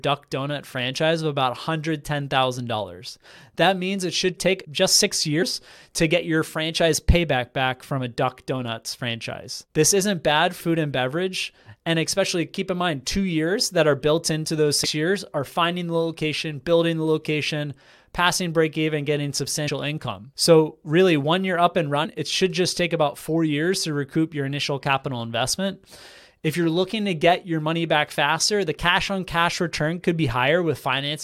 Duck Donut franchise of about $110,000. That means it should take just six years to get your franchise payback back from a Duck Donuts franchise. This isn't bad for food and beverage. And especially keep in mind, two years that are built into those six years are finding the location, building the location, passing break even, getting substantial income. So, really, one year up and running, it should just take about four years to recoup your initial capital investment. If you're looking to get your money back faster, the cash on cash return could be higher with financing